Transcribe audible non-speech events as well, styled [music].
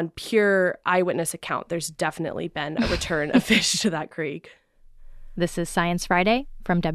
pure eyewitness account, there's definitely been a return of [laughs] fish to that creek. This is Science Friday from